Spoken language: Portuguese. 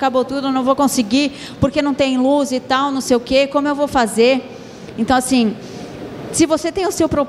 acabou tudo, não vou conseguir porque não tem luz e tal, não sei o quê, como eu vou fazer? Então, assim, se você tem o seu